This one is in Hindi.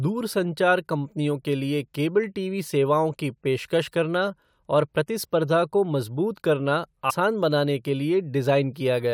दूरसंचार कंपनियों के लिए केबल टीवी सेवाओं की पेशकश करना और प्रतिस्पर्धा को मजबूत करना आसान बनाने के लिए डिज़ाइन किया गया